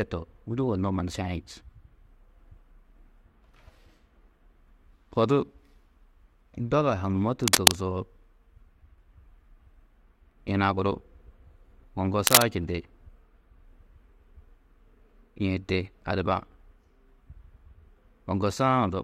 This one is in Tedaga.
tohú, ndû yugonnoó mannu šahi-ĩ čî. Odu doga haŋumó tûrtu togusoo, yina guru hoŋgosaa čindi yihiti adiba-ã. Hoŋgosa-ã odu